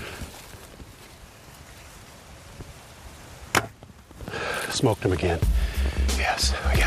Smoked him again. Yes, we